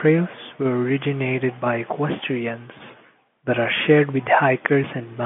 trails were originated by equestrians but are shared with hikers and